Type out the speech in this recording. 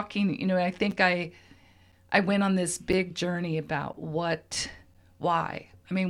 talking. You know, I think I, I went on this big journey about what, why. I mean,